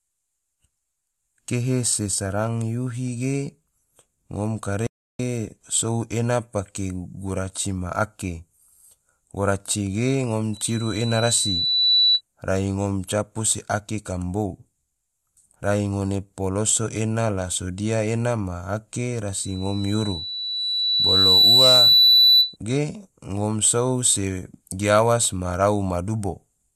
Kehe se srang yuhi ge, ngom kare ge sou ena pake kuraci ma ake, kuraci ge ngom ciru ena rasi, rai ngom capu se ake kambo, rai ngone poloso ena la sodia ena ma ake, rasi ngom yuru, bolo ua ge ngom sou se giawas ma rau ma dubo